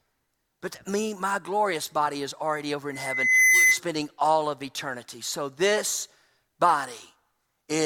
But me, my glorious body is already over in heaven. We're spending all of eternity. So this body